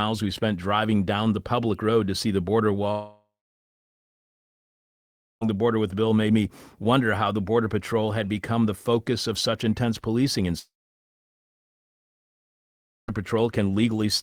miles we spent driving down the public road to see the border wall the border with Bill made me wonder how the Border Patrol had become the focus of such intense policing inside Patrol can legally